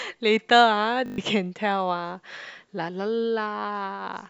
later ah can tell ah